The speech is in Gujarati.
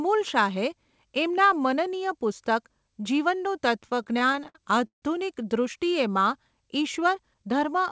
અમૂલ શાહે, એમના મનનીય પુસ્તક, જીવનનું તત્વજ્ઞાન આધુનિક દૄષ્ટિએ માં ઈશ્વર, ધર્મ